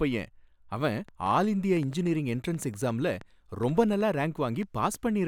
பையன், அவன் all India engineering entrance எக்ஸாம்ல ரொம்ப நல்ல ராங்க் வாங்கி பாஸ் பண்ணி